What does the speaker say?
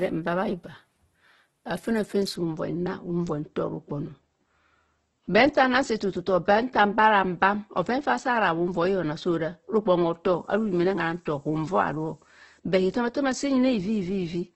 mba- mba- aiba, afena fen sa unvoi na unvoi nto rukpon. But nta nang si tu tu tu mba ara mbam roven fa oso ora unvoi honang ora rukpon hotho, ara ujumene nhura ntoo hu boi aru but hithomethomi sinjene hivivi